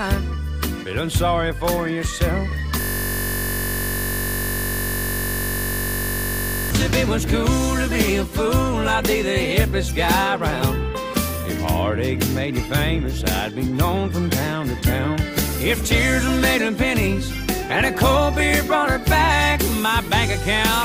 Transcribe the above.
time feeling sorry for yourself. If it was cool to be a fool, I'd be the hippest guy around. If heartache made you famous, I'd be known from town to town. If tears were made of pennies and a cold beer brought her back, my bank account